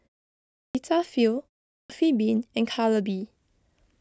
Cetaphil Coffee Bean and Calbee